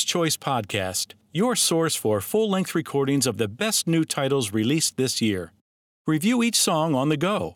Choice Podcast, your source for full length recordings of the best new titles released this year. Review each song on the go,